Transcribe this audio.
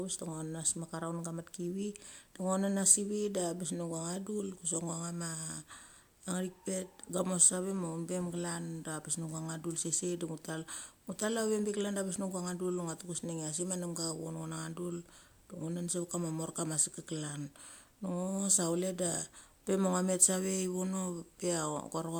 de ngo thonanas sa met ka ranunga metki ivi de ngo thonanas ivi de bes na ducha dul kusek guchama ngeik pet gamossavem aunbem glan da bes gonga dul sei sei ma ngua tal. Ngua tal avem bik clan dak ngua tuges negng ai asik ma nemga che von ngo nanga dul ngunen sevet kama morka ma segak klan. De ngo sa chule da pe ma ngua met save ivino ia govo cha